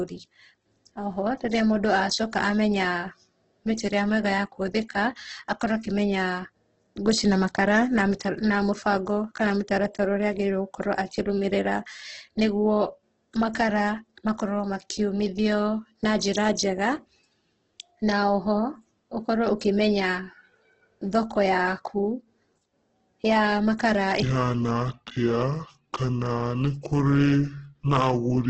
agũri. Oho rĩrĩa mũndũ acoka amenye mĩtĩ ĩrĩa mĩega ya kũhũthĩka, akorwo akĩmenya gũcina makara na mũbango kana mĩtarara ũrĩa agĩrĩire gũkorwo akĩrũmĩrĩra, nĩguo makara makorwo makĩũmĩthĩo na njĩra njega, na oho ũkorwo ũkĩmenya thoko yaku ya makara ĩhana atĩa, kana nĩ kũrĩ agũri